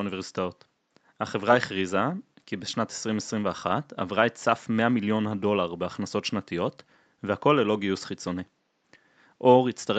ואוניברסיטאות. החברה הכריזה כי בשנת 2021 עברה את סף 100 מיליון הדולר בהכנסות שנתיות, והכל ללא גיוס חיצוני. אור הצטרף